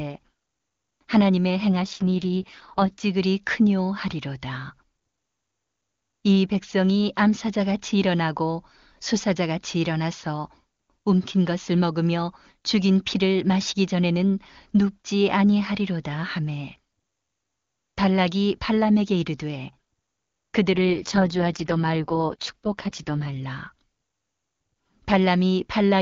하나님의 행하신 일이 어찌 그리 크뇨 하리로다. 이 백성이 암사자같이 일어나고 수사자같이 일어나서 움킨 것을 먹으며 죽인 피를 마시기 전에는 눕지 아니하리로다 하매 발락이 발람에게 이르되 그들을 저주하지도 말고 축복하지도 말라. 발람이 발락에게